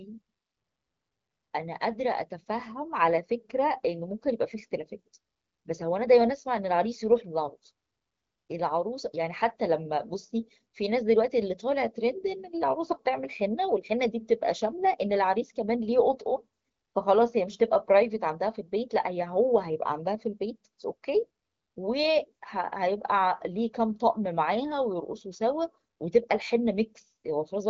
انا قادره اتفهم على فكره ان ممكن يبقى فيه اختلافات بس هو انا دايما اسمع ان العريس يروح للعروسه العروسه يعني حتى لما بصي في ناس دلوقتي اللي طالع ترند ان العروسه بتعمل حنه والحنه دي بتبقى شامله ان العريس كمان ليه قطقه فخلاص هي مش تبقى برايفت عندها في البيت لا هي هو هيبقى عندها في البيت اوكي وهيبقى ليه كام طقم معاها ويرقصوا سوا وتبقى الحنه ميكس هو خلاص